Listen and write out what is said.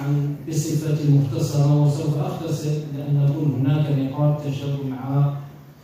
عن بصفة مختصرة وسوف أختصر لأن أظن هناك نقاط تشابه مع